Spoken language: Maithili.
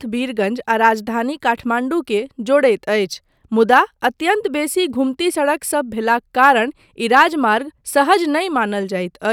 वीरगञ्ज आ राजधानी काठमाण्डू के जोड़ैत अछि मुदा अत्यन्त बेसी घुम्ती सडकसब भेलाक कारण ई राजमार्ग सहज नहि मानल जाइत